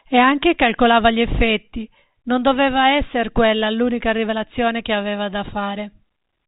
E anche calcolava gli effetti: non doveva esser quella l'unica rivelazione, che aveva da fare!